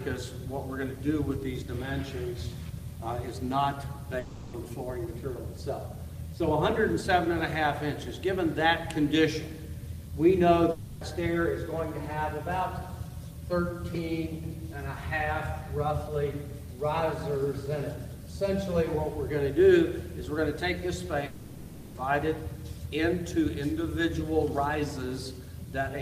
because what we're going to do with these dimensions uh, is not based on the flooring material itself. So 107 and a half inches, given that condition, we know stair is going to have about 13 and a half, roughly, risers in it. Essentially what we're going to do is we're going to take this space divide it into individual rises that a